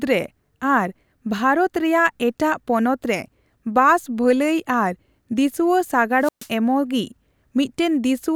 ᱢᱩᱫᱽᱨᱮ ᱟᱨ ᱵᱷᱟᱨᱚᱛ ᱨᱮᱭᱟᱜ ᱮᱴᱟᱜ ᱯᱚᱱᱚᱛᱨᱮ ᱵᱟᱥ ᱵᱷᱟᱹᱞᱟᱹᱭ ᱟᱨ ᱫᱤᱥᱩᱣᱟ ᱥᱟᱜᱟᱲᱚᱢ ᱮᱢᱚᱜᱤᱡᱽ ᱢᱤᱫᱴᱟᱝ ᱫᱤᱥᱩᱣᱟ